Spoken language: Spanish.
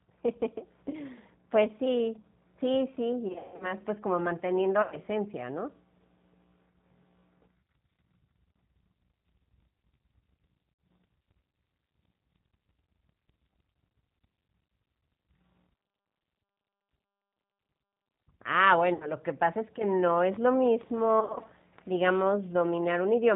Pues sí, sí, sí, y además pues como manteniendo esencia, ¿no? Ah, bueno, lo que pasa es que no es lo mismo, digamos, dominar un idioma